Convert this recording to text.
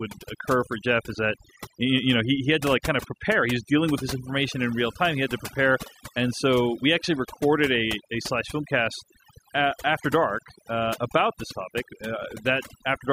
would occur for Jeff is that you know he, he had to like kind of prepare he was dealing with this information in real time he had to prepare and so we actually recorded a a slash filmcast uh, after dark uh, about this topic uh, that after